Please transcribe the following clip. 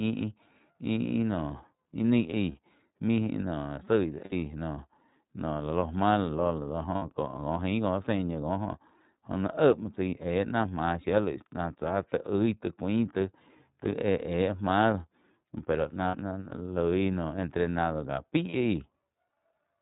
ih-ih noh naíh aí main zaig ih do aí noh la loh máh láh lo lá do joh ain có seña oh naih éh muo tsái éh náh máh shía laig náh tsá ti oig ti cuain ti éh-éh mah pero náh-náh loih entrenado ká paih aí.